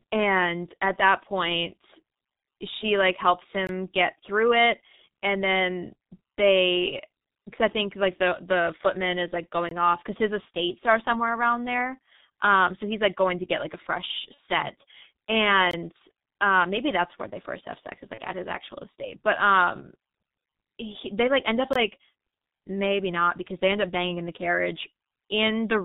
and at that point, she like helps him get through it. And then they, because I think like the the footman is like going off because his estates are somewhere around there. Um, so he's like going to get like a fresh set, and uh, maybe that's where they first have sex. It's like at his actual estate, but um, he, they like end up like maybe not because they end up banging in the carriage in the